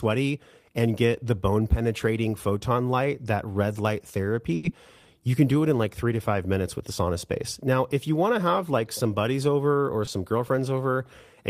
sweaty and get the bone penetrating photon light, that red light therapy, you can do it in like three to five minutes with the sauna space. Now, if you want to have like some buddies over or some girlfriends over